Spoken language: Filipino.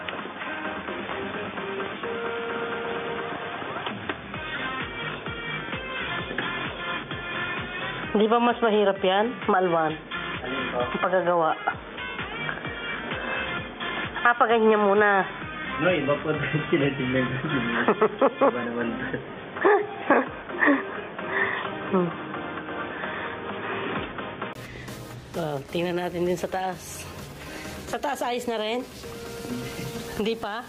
Di ba mas mahirap yan? Maalwan. Ang paggagawa. Papaganyan muna. No, iba po tinatingnan ko. iba naman hmm. oh, tingnan natin din sa taas. Sa taas ayos na rin? Hindi pa?